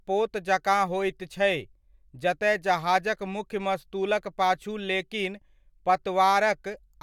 पोत जकाँ होइत छै, जतय जहाजक मुख्य मस्तूलक पाछू लेकिन पतवारकआगू